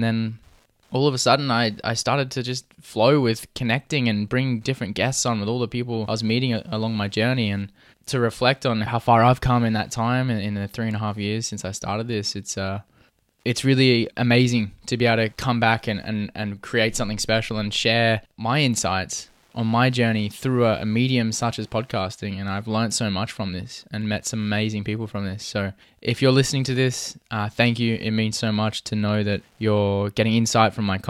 then all of a sudden I, I started to just flow with connecting and bring different guests on with all the people I was meeting a- along my journey and to reflect on how far I've come in that time in, in the three and a half years since I started this it's uh it's really amazing to be able to come back and, and, and create something special and share my insights on my journey through a, a, medium such as podcasting. And I've learned so much from this and met some amazing people from this. So if you're listening to this, uh, thank you. It means so much to know that you're getting insight from my